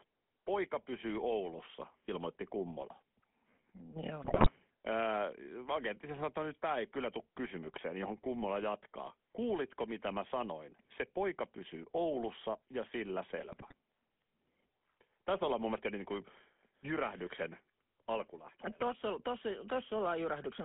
Poika pysyy Oulussa, ilmoitti Kummola. Joo. Öö, agentti sanoi, että no nyt tämä ei kyllä tule kysymykseen, johon Kummola jatkaa. Kuulitko, mitä mä sanoin? Se poika pysyy Oulussa ja sillä selvä. Tässä ollaan mun mielestä jo niin kuin jyrähdyksen alkulähteellä. Tuossa, tuossa, tuossa ollaan jyrähdyksen